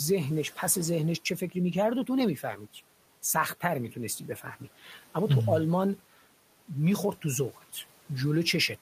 ذهنش پس ذهنش چه فکری میکرد و تو نمیفهمیدی سختتر میتونستی بفهمی اما تو آلمان میخورد تو ذوقت جلو چشت